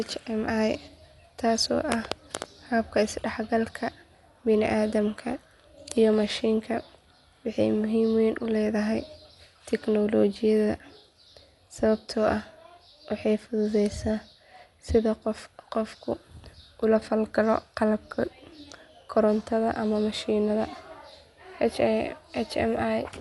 hmi taasoo ah habka isdhexgalka bini aadamka iyo mashiinka waxay muhiim weyn u leedahay tignoolajiyada sababtoo ah waxay fududaysaa sida qofku ula falgalo qalabka korontada ama mashiinnada hmi